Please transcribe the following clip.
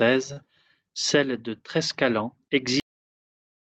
celle de Trescalan existe